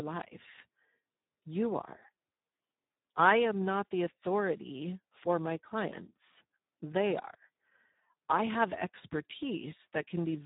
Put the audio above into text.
life. You are. I am not the authority for my clients, they are. I have expertise that can be